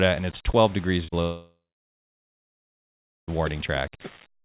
and it's 12 degrees below warning track.